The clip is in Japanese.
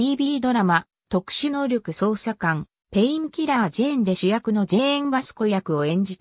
TV ドラマ特殊能力捜査官ペインキラージェーンで主役のジェーン・バスコ役を演じ